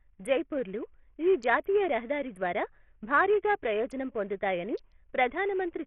జైపూర్ లు ఈ జాతీయ రహదారి ద్వారా భారీగా ప్రయోజనం పొందుతాయని ప్రధానమంత్రి